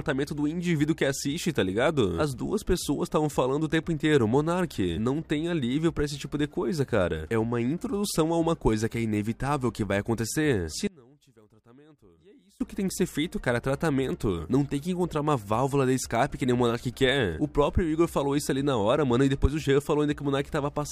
comportamento do indivíduo que assiste, tá ligado? As duas pessoas estavam falando o tempo inteiro, Monark, não tem alívio pra esse tipo de coisa, cara. É uma introdução a uma coisa que é inevitável que vai acontecer, se não tiver um tratamento. E é isso que tem que ser feito, cara, tratamento. Não tem que encontrar uma válvula de escape, que nem o Monark quer. O próprio Igor falou isso ali na hora, mano, e depois o Jean falou ainda que o Monark tava passando